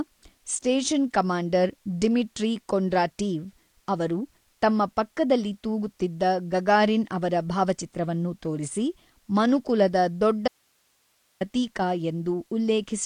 Station commander Dmitry Kondratyev ಅವರು ತಮ್ಮ ಪಕ್ಕದಲ್ಲಿ ತೂಗುತ್ತಿದ್ದ ಗಗಾರಿನ್ ಅವರ ಭಾವಚಿತ್ರವನ್ನು ತೋರಿಸಿ 'ಮನುಕುಲದ ದೊಡ್ಡ ಪ್ರತೀಕ ಎಂದು ಉಲ್ಲೇಖಿಸಿದ್ದರು.